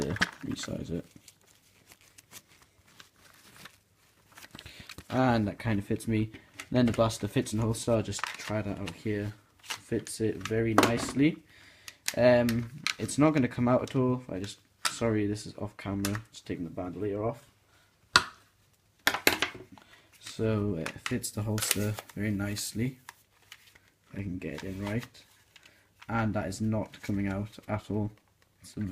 resize it. And that kind of fits me. Then the blaster fits in the holster, I'll just try that out here. Fits it very nicely. Um, it's not going to come out at all. I just, sorry, this is off camera. Just taking the bandolier off. So it fits the holster very nicely. I can get it in right and that is not coming out at all. It's